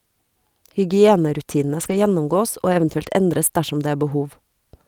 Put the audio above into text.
Hygienerutinene skal gjennomgåes, og eventuelt endres dersom det er behov.